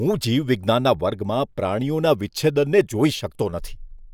હું જીવવિજ્ઞાનના વર્ગમાં પ્રાણીઓના વિચ્છેદનને જોઈ શકતો નથી.